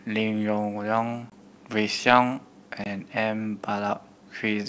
Lim Yong Liang Grace and M